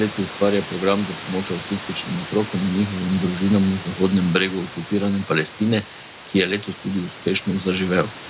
leti ustvarja program za pomoč avtističnim otrokom in njihovim družinam na Zahodnem bregu okupirane Palestine, ki je letos tudi uspešno zaživel.